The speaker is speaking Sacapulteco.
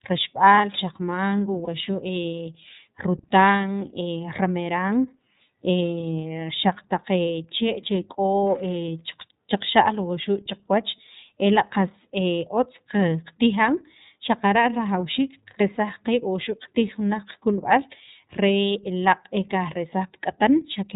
raxb'al xaq mango wuxu' rutan rameran xaq taq chee' che k'o chaq chaqaxa'l wuxu' chaqawach ela' qas otz qatijan xaqara' rajawxiik qaqelsaj qiib' wuxu' qatij jun laj qakunb'al re laaq' qajresaj pi k'atan xa'